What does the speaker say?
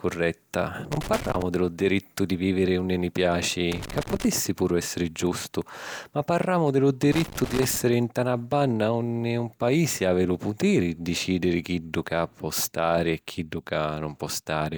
curretta. Nun parramu di lu dirittu di vìviri unni ni piaci, ca putissi puru èssiri giustu, ma parramu di lu dirittu di èssiri nta na banna unni un paisi havi lu putiri di dicìdiri chiddu ca po stari e chiddu ca nun pò stari.